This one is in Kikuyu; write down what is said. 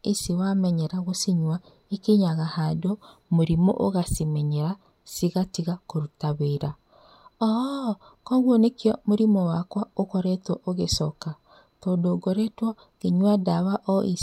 ĩci wa menyera gũciĩnywa ĩkinyaga handũ mũrimũ ũgacimenyera, cigatiga kũruta wĩra. ''Oo, kogwo nĩkĩo mũrimũ wakwa ũkoretwo ũgĩcoka? tondũ ngoretwo ngĩnyua ndawa o